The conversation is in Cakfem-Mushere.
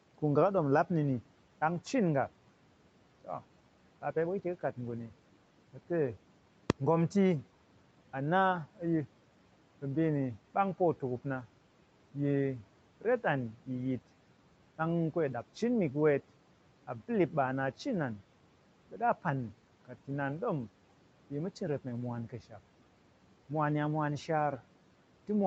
Ku nga kɨ ɗom lap ni ni, ɗang cin nga toh, a pee ɓe ka ki ka kat nguni ka te ngomtii, a naa yi ɓe mbii ni ɓang pooyukup na. Yi ret an yi yit, ɗang kwee ɗak cin mik weet, a bilip ɓe a naa cin an. ɓe ɗaa pan kat yi naan ɗom, ɓe yi mu cin rep mee mwaan kɨshak. Mwaan ni a mwaan shaar. Ti